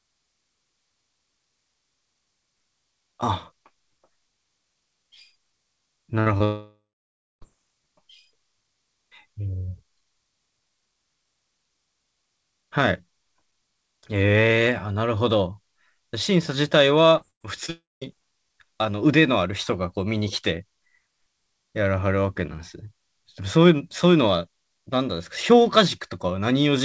あ、なるほうんはい。ええあ、なるほど。審査自体は、普通に、あの、腕のある人がこう見に来て、やらはるわけなんですね。でもそういう、そういうのは、何なんですか評価軸とかは何を